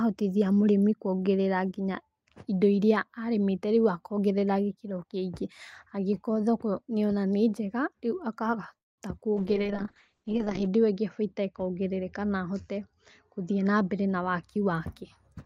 ĩkahotithia mũrĩmi kuongerera nginya indo iria arĩmĩte rĩu akongerera gĩkĩro kĩingĩ angĩkorwo thoko nĩ ona nĩ njega rĩu akahota kuongerera nĩgetha hĩndĩ ĩyo ĩngĩ bainda ĩkongerereka na ahote gũthiĩ na mbere na waki wake.